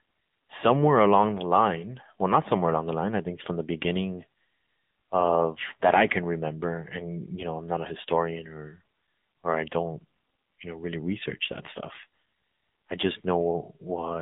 somewhere along the line, well, not somewhere along the line. I think from the beginning of that I can remember, and you know, I'm not a historian or or I don't you know really research that stuff. I just know what